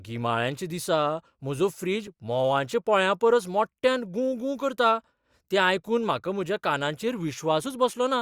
गिमाळ्याच्या दिसा म्हजो फ्रीज म्होंवांच्या पोळ्यापरस मोट्यान गूं गूं करता तें आयकून म्हाका म्हज्या कानांचेर विश्वासच बसलोना!